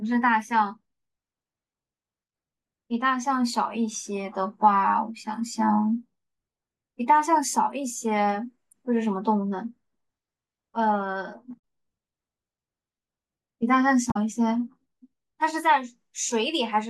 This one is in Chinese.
是大象。比大象小一些的话，我想想，比大象小一些会是什么动物呢？呃，比大象小一些，它是在水里还是